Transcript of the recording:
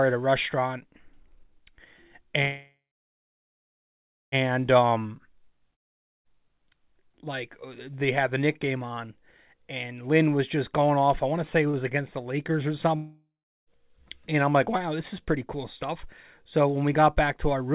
at a restaurant and um like uh, they had the Knick game on and Lin was just going off. I want to say it was against the Lakers or something. And I'm like, wow, this is pretty cool stuff. So when we got back to our